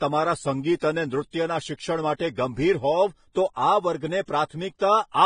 તમારા સંગીત અને નૃત્યના શિક્ષણ માટે ગંભીર હોવ, તો આ વર્ગને પ્રાથમિકતા